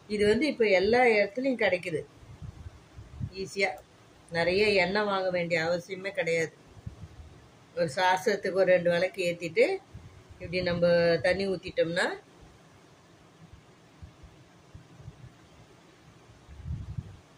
இது வந்து இப்போ எல்லா இடத்துலையும் கிடைக்குது ஈஸியாக நிறைய எண்ணெய் வாங்க வேண்டிய அவசியமே கிடையாது ஒரு சாசத்துக்கு ஒரு ரெண்டு விளக்கு ஏற்றிட்டு இப்படி நம்ம தண்ணி ஊற்றிட்டோம்னா